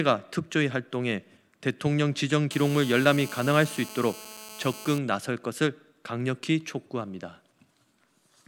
특조위 활동에 대통령 지정 기록물 열람이 가능할 수 있도록 적극 나설 것을 강력히 촉구합니다.